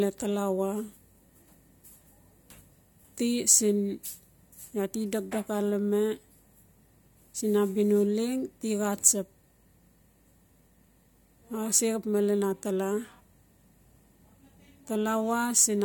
talawa ti siin iaa ti dokdok xalame siin abia no leng ti xa tsap. a se xap malen atala talawa siin